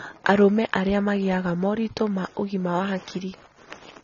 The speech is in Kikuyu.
Arũme arĩa magĩaga moritũ ma ũgima wa hakiri